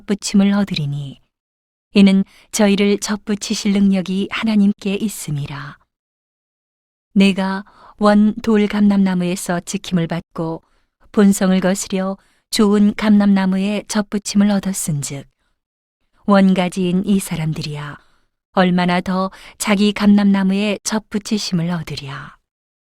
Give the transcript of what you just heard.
접붙임을 얻으리니 이는 저희를 접붙이실 능력이 하나님께 있음이라. 내가 원 돌감람나무에서 지킴을 받고 본성을 거스려 좋은 감람나무에 접붙임을 얻었은즉 원가지인 이 사람들이야 얼마나 더 자기 감람나무에 접붙이심을 얻으랴